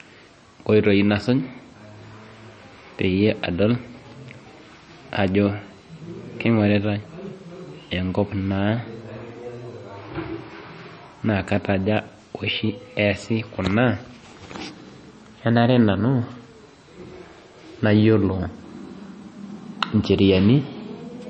inkoitoi nasuj peyie adol ajo keingoritae enkop naa naa kataja eesi kuna kanare nanu nayiolo incheriani